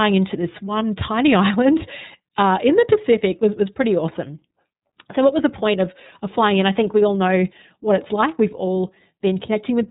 into this one tiny island uh, in the Pacific was, was pretty awesome. So, what was the point of, of flying in? I think we all know what it's like. We've all been connecting with